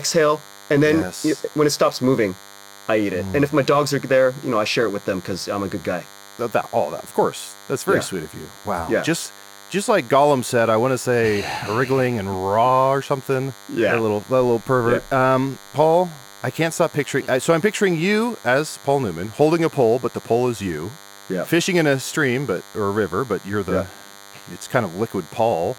exhale, and then yes. when it stops moving, I eat it. Mm. And if my dogs are there, you know, I share it with them because I'm a good guy. That, that all that, of course. That's very yeah. sweet of you. Wow. Yeah. Just just like Gollum said, I want to say wriggling and raw or something. Yeah. That little that little pervert. Yeah. Um, Paul, I can't stop picturing. So I'm picturing you as Paul Newman holding a pole, but the pole is you. Yeah. Fishing in a stream, but or a river, but you're the. It's kind of liquid Paul.